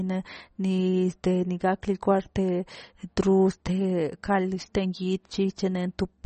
gayne ni este ni gaken kwarte dru este kalin shteyi chichen tuxpav,